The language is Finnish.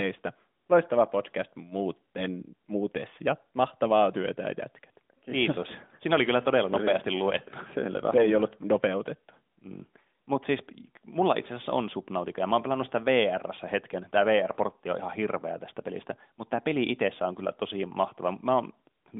Loistava podcast muuten, muutes ja mahtavaa työtä jätkät. Kiitos. Kiitos. Siinä oli kyllä todella nopeasti luettu. Selvä. Se ei ollut nopeutettu. Mm. Mutta siis mulla itse asiassa on Subnautica, ja mä oon pelannut sitä vr hetken. Tämä VR-portti on ihan hirveä tästä pelistä, mutta tämä peli itsessä on kyllä tosi mahtava. Mä oon